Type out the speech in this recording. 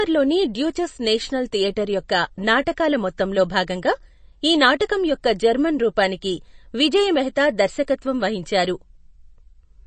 వైమార్లోని Deutsches National Theater యొక్క నాటకాల మొత్తంలో భాగంగా, ఈ నాటకం యొక్క జర్మన్ రూపానికి విజయ మెహతా దర్శకత్వం వహించారు.